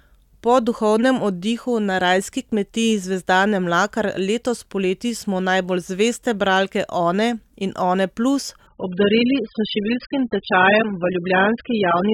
Po duhovnem oddihu na rajski kmetiji Zvezdane Mlakar letos poleti smo najbolj zveste bralke One in Oneplus obdarili s šiviljskim tečajem v ljubljanski javni